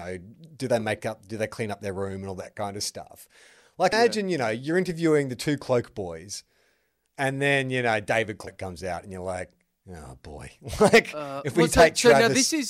know do they make up do they clean up their room and all that kind of stuff like imagine yeah. you know you're interviewing the two Cloke boys and then you know David Cloke comes out and you're like oh boy like uh, if we take Travis- now this is